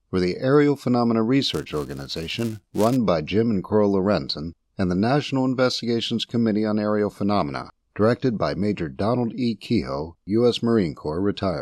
were the Aerial Phenomena Research Organization, run by Jim and Coral Lorenzen, and the National Investigations Committee on Aerial Phenomena, directed by Major Donald E. Keyhoe, U.S. Marine Corps, retired.